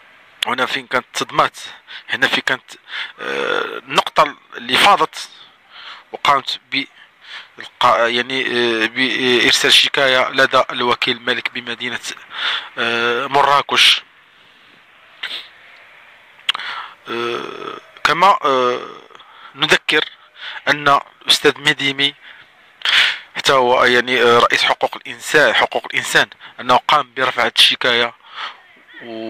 هنا فين كانت صدمات هنا فين كانت آه، النقطة اللي فاضت وقامت ب يعني آه، بإرسال شكاية لدى الوكيل مالك بمدينة مراكش كما نذكر أن الأستاذ مديمي حتى هو يعني آه، رئيس حقوق الانسان حقوق الانسان انه قام برفع الشكايه ولاو